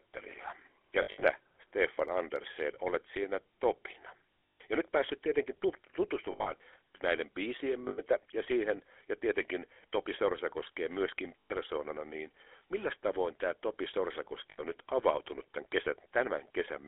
Ja sinä, Stefan Andersen, olet siinä Topina. Ja nyt päässyt tietenkin tutustumaan näiden biisien myötä ja siihen, ja tietenkin Topi Sorsakoskeen myöskin persoonana, niin millä tavoin tämä Topi Sorsakoski on nyt avautunut tämän kesän, tämän kesän